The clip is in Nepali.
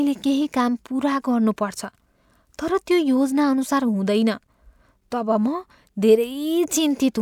केही काम पुरा गर्नुपर्छ तर त्यो योजनाअनुसार हुँदैन तब म धेरै चिन्तित